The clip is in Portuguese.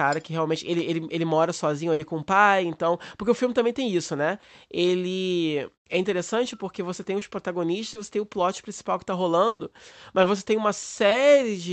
cara que realmente. Ele, ele, ele mora sozinho ali com o pai, então. Porque o filme também tem isso, né? Ele. É interessante porque você tem os protagonistas, você tem o plot principal que tá rolando, mas você tem uma série